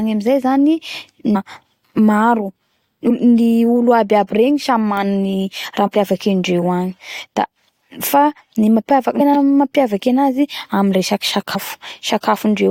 agny amizay zany ny maro ny olo maro aby aby regny samy mana ny raha mapiavaky andreo agny da fa ny mapiavaky- tena mampiavaky anazy, amin'ny resaky sakafo. Sakafon-dreo